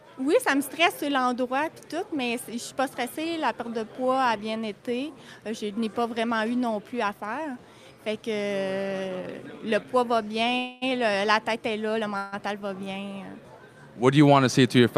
oui, ça me stresse, sur l'endroit puis tout, mais je suis pas stressée. La perte de poids a bien été. Euh, je n'ai pas vraiment eu non plus à faire. Fait que euh, le poids va bien, la tête est là, le mental va bien. What do you want to say to your